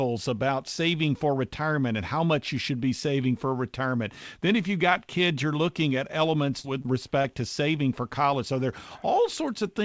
about saving for retirement and how much you should be saving for retirement. Then if you got kids, you're looking at elements with respect to saving for college. So there are all sorts of